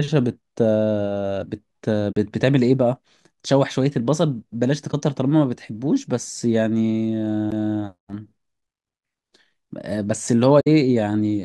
باشا بت آه، بت آه، بت بتعمل ايه بقى تشوح شويه البصل بلاش تكتر طالما ما بتحبوش بس يعني آه، بس اللي هو ايه يعني